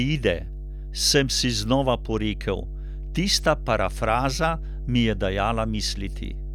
preide, sem si znova porekel, tista parafraza mi je dajala misliti.